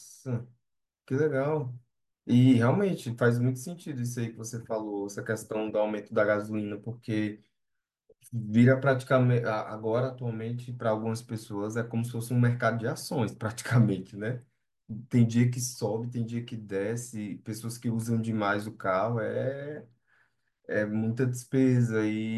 que legal. E realmente faz muito sentido isso aí que você falou, essa questão do aumento da gasolina, Vira praticamente, a- agora atualmente, para algumas pessoas, é como se fosse um mercado de ações, praticamente, né? Tem dia que sobe, tem dia que desce, pessoas que usam demais o carro, é, é muita despesa. E,